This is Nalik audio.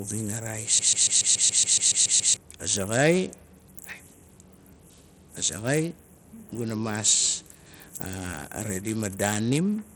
kuking arais. Azaxai, azaxai guna maas redim a daanim.